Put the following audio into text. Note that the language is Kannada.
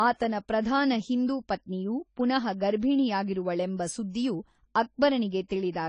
ಆತನ ಪ್ರಧಾನ ಹಿಂದೂ ಪತ್ನಿಯು ಪುನಃ ಗರ್ಭಿಣಿಯಾಗಿರುವಳೆಂಬ ಸುದ್ದಿಯು ಅಕ್ಬರನಿಗೆ ತಿಳಿದಾಗ,